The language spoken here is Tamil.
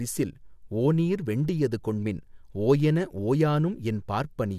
பரிசில் ஒநீர் வெண்டியது கொண்மின் ஒஎன ஒயானும் என் பார்ப்பனியும்